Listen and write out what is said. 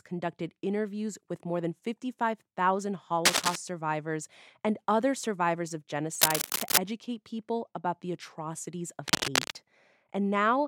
conducted interviews with more than 55,000 Holocaust survivors and other survivors of genocide to educate people about the atrocities of hate. And now